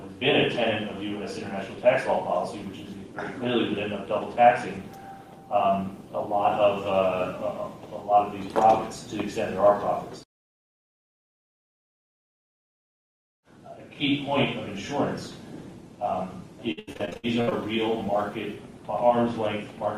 has been a tenet of U.S. international tax law policy, which is very clearly would end up double taxing um, a lot of uh, a, a lot of these profits to the extent there are profits. A key point of insurance um, is that these are real market arm's length